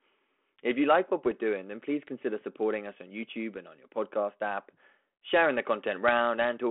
If you like what we're doing, then please consider supporting us on YouTube and on your podcast app, sharing the content round, and